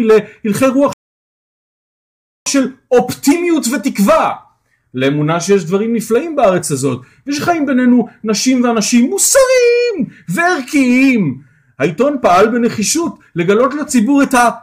להלכי רוח של אופטימיות ותקווה לאמונה שיש דברים נפלאים בארץ הזאת, ושחיים בינינו נשים ואנשים מוסריים וערכיים. העיתון פעל בנחישות לגלות לציבור את